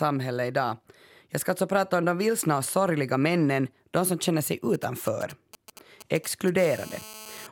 samhälle idag. Jag ska alltså prata om de vilsna och sorgliga männen, de som känner sig utanför. Exkluderade.